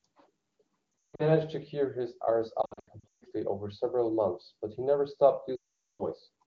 He managed to cure his RSI completely over several months, but he never stopped using voice.